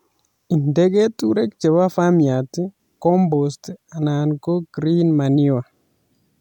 Inde keturek chebo farmyard, compost anan ko green manure